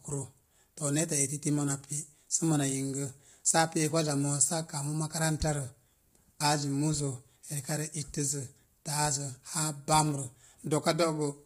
kokrə. To, neta etiti mona pe’ sə mona yingə, saa pe'ek waza mooz saa kamu makarantarə aji muzə, rekarə ittəzə, taazə, haa bamrə. Do̱ka do̱gə m.